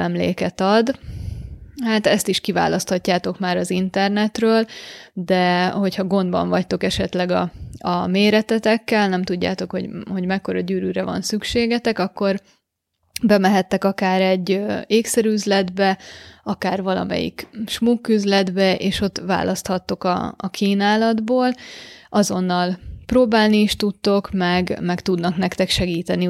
emléket ad. Hát ezt is kiválaszthatjátok már az internetről, de hogyha gondban vagytok esetleg a, a méretetekkel, nem tudjátok, hogy, hogy mekkora gyűrűre van szükségetek, akkor bemehettek akár egy ékszerüzletbe, akár valamelyik smukküzletbe, és ott választhattok a, a kínálatból. Azonnal próbálni is tudtok, meg, meg tudnak nektek segíteni